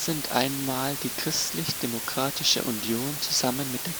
sind einmal die Christlich Demokratische Union zusammen mit der